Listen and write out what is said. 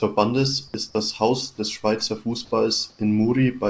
Verbandes ist das "Haus des Schweizer Fussballs" in Muri bei